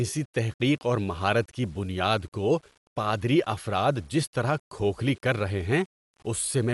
سائنسی تحقیق اور مہارت کی بنیاد کو پادری افراد جس طرح کھوکھلی کر رہے ہیں اس سے میں